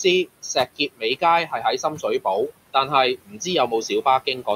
知石硤尾街係喺深水埗，但係唔知有冇小巴經嗰